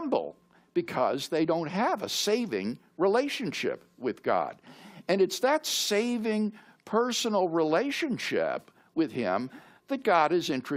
tremble because they don't have a saving relationship with God. And it's that saving personal relationship with Him that God is